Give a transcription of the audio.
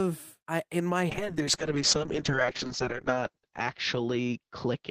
of I in my head there's got to be some interactions that are not actually clicking.